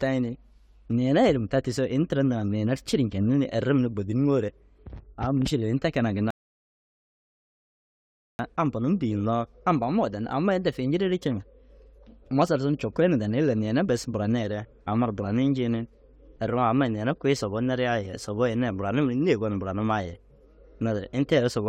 tayi ni neere ilim tayi tisoo ini tira ndiŋa neere ru ciri ncenni ni erim ni bôdiniŋoore au mîšil ini te keenaa ginna ampa num dîi hinnoo ampa auma u danni. Ama inta fi nciririi ciŋa masal sun cokke na danni ille neerer bes buraneere ama ru buranii njii ni erriŋoo ama ru neere kui sobou nerigaa ye sobou ini ai buranim ni nêe gonim buranumaa ye. Naazire ini teere sobou